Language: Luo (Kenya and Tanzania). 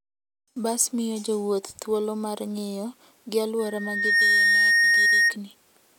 Bas miyo jowuoth thuolo mar ng'iyo gi alwora ma gidhiye maok girikni.